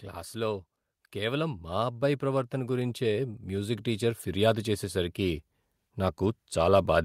క్లాసులో కేవలం మా అబ్బాయి ప్రవర్తన గురించే మ్యూజిక్ టీచర్ ఫిర్యాదు చేసేసరికి నాకు చాలా బాధేసింది.